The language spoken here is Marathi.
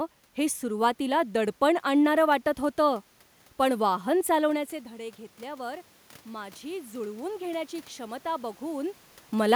हे सुरुवातीला दडपण आणणारं वाटत होतं, पण वाहन चालवण्याचे धडे घेतल्यावर, माझी जुळवून घेण्याची क्षमता बघून मला